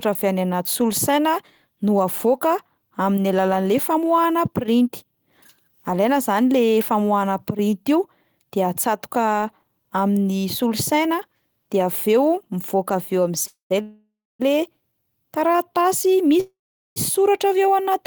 avy any anaty solosaina no avoaka amin'ny alalan'le famoahana printy, alaina zany le famoahana printy io de atsatoka amin'ny solosaina de avy eo mivoaka avy eo amin'izay le taratasy misy soratra avy eo